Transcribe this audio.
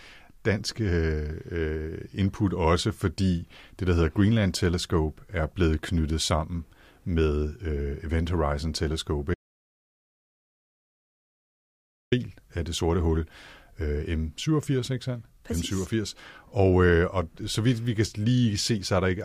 dansk øh, øh input også, fordi det, der hedder Greenland Telescope, er blevet knyttet sammen øh, med øh, Event Horizon Telescope, april af det sorte hul, øh, M87, ikke sandt? M87. Og, øh, og så vidt vi kan lige se, så er der ikke